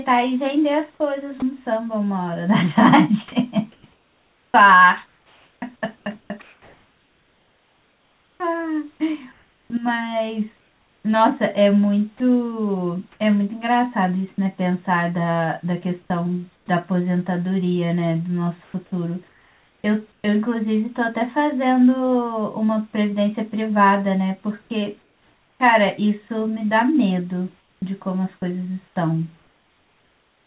e vender as coisas no samba uma hora da tarde. Sua arte. Mas, nossa, é muito, é muito engraçado isso, né? Pensar da, da questão da aposentadoria, né? Do nosso futuro. Eu, eu inclusive, estou até fazendo uma previdência privada, né? Porque, cara, isso me dá medo de como as coisas estão.